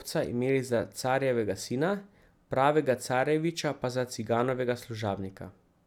robca imeli za carjevega sina, pravega carjeviča pa za Ciganovega služabnika.